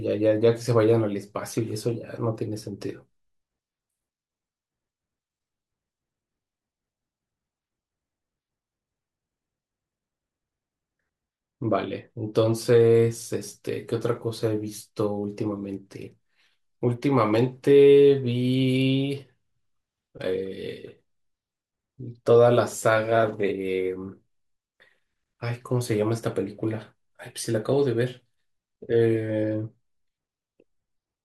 ya, ya, ya que se vayan al espacio y eso ya no tiene sentido. Vale, entonces, este, ¿qué otra cosa he visto últimamente? Últimamente vi eh, toda la saga de, ay, ¿cómo se llama esta película? Ay, pues si la acabo de ver. Eh,